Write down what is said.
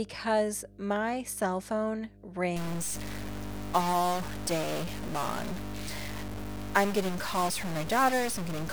because my cell phone rings all day long. I'm getting calls from my daughters. I'm getting